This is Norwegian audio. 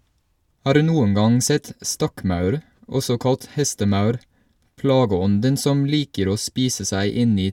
Har du noen gang sett stokkmaur, også kalt hestemaur, plageånden som liker å spise seg inn i